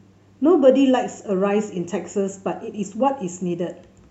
nobody likes a rise in taxes but it is what is needed